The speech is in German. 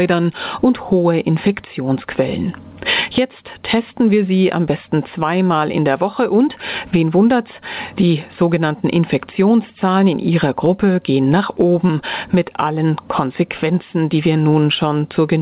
und hohe Infektionsquellen. Jetzt testen wir sie am besten zweimal in der Woche und, wen wundert's, die sogenannten Infektionszahlen in ihrer Gruppe gehen nach oben mit allen Konsequenzen, die wir nun schon zur